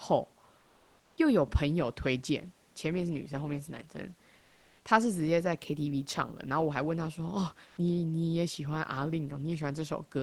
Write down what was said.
后，又有朋友推荐，前面是女生，后面是男生。他是直接在 KTV 唱了，然后我还问他说：“哦，你你也喜欢阿令哦，你也喜欢这首歌。